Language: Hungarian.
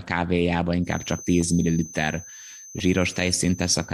kávéjába, inkább csak 10 ml zsíros tejszínt tesz a